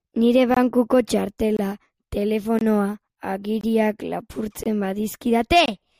Nire bankuko txartela, telefonoa, agiriak... lapurtzen badizkidate,